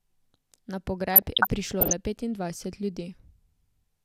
Na pogreb je prišlo le petindvajset ljudi.